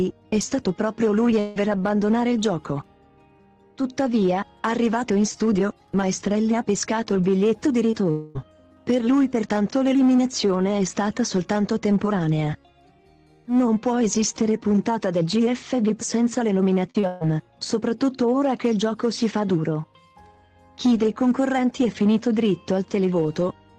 è stato proprio lui dover abbandonare il gioco. Tuttavia, arrivato in studio, Maestrelli ha pescato il biglietto di ritorno. Per lui pertanto l'eliminazione è stata soltanto temporanea. Non può esistere puntata del GF VIP senza le nomination, soprattutto ora che il gioco si fa duro. Chi dei concorrenti è finito dritto al televoto?